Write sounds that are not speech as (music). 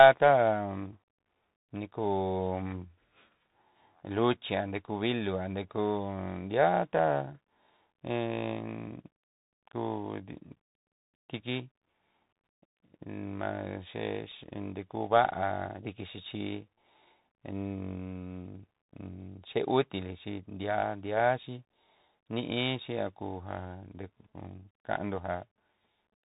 tá nrikó luxhí andeko vilo andenkó ya'ata (hesitation) kudí, tiki machexi nreku va'a diki xhichí (hesitation) cheutili xhí ndia ndiaxi ni iinxi kaungan dekukandó (hesitation)